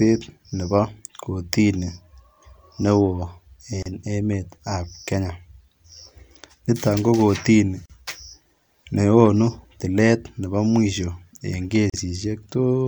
nebo kotini neo en emet ab kenya, niton kokotini nekonu tilet nebo mwisho en kesishek tuukul